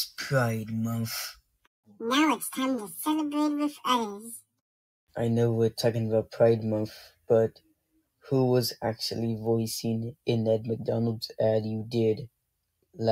Pride Month. Now it's time to celebrate with others. I know we're talking about Pride Month, but who was actually voicing in that McDonald's ad you did